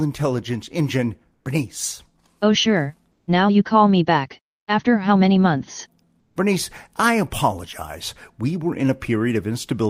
intelligence engine, Bernice. Oh, sure. Now you call me back. After how many months? Bernice, I apologize. We were in a period of instability